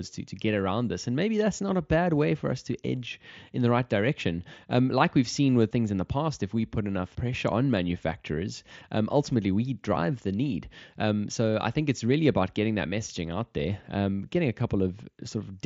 to, to get around this. And maybe that's not a bad way for us to edge in the right direction. Um, like we've seen with things in the past, if we put enough pressure on manufacturers, um, ultimately we drive the need. Um, so I think it's really about getting that messaging out there, um, getting a couple of sort of